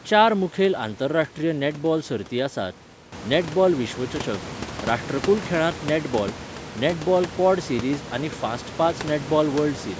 चार मुखेल आंतरराश्ट्रीय नेटबॉल सर्ती आसात, नॅटबॉल विश्वचषक, राष्ट्रकूल खेळांत नॅटबॉल, नॅटबॉल क्वाड सिरिज आनी फास्ट पांच नॅटबॉल वर्ल्ड सिरीज.